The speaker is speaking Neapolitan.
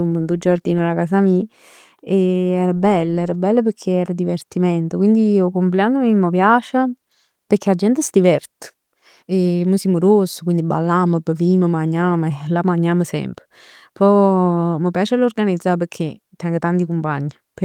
'o giardino d' 'a casa mia. E era bell, era bell pecchè era divertimento, quindi 'o compleanno mij m'piace pecchè 'a gente s' diverte. Mo simm gruoss quindi ballamm, bevimm, magnamm eh e là magnamm semp. Pò mi piace addò 'o organizzà pecchè teng tanti cumpan.